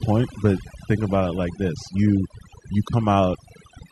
point, but think about it like this. You you come out